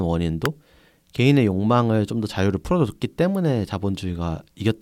원인도 개인의 욕망을 좀 더 자유를 풀어줬기 때문에 자본주의가